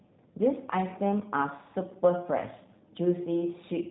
these item are superb fresh juicy sweet